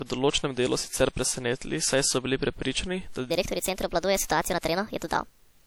v določenem delu sicer presenetili, saj so bili prepričani, da direktorji centrov obvladujejo situacijo na terenu, je dodal.